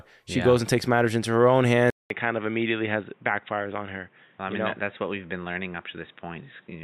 she yeah. goes and takes matters into her own hands, and it kind of immediately has backfires on her. Well, I mean, you know? that, that's what we've been learning up to this point. Is, you